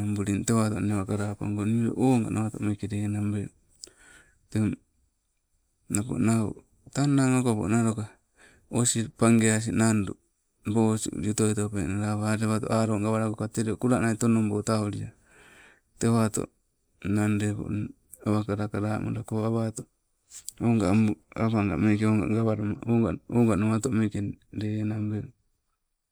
apago nii ulle oga nawatomeke lenabe, teng. Nappo nau, tang nang okopo naloka. Osi pagesin nandu bose uli otoi topennala, awa alewato lo gawalako tee ulle, kulanai tonobotaliai. tewato ang leppo, nn awa kalakala malako awato, ogaa amb, awagameke ogaawala, ogaa, oga, oga nawato meeke, ii, lenabe.